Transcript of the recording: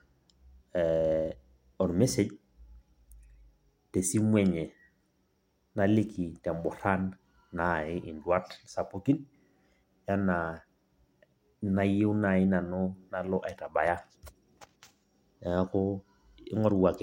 ormesej, tesimu enye. Naliki teborran nai iduat sapukin, enaa nayieu nai nanu nalo aitabaya. Neeku ing'oru ake